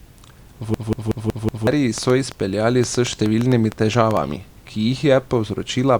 Liberiji so izpeljali s številnimi težavami, ki jih je povzročila